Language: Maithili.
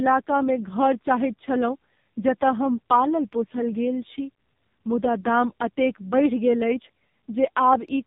इलाकामे घर चाहैत छलहुँ जतय हम पालल पोसल गेल छी, मुदा दाम एतेक बढ़ि गेल अछि जे आब ई